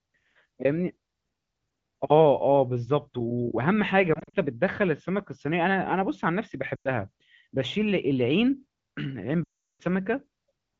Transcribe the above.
فاهمني اه اه بالظبط و- واهم حاجه وانت بتدخل السمك الصينيه انا انا بص عن نفسي بحبها بشيل العين العين السمكه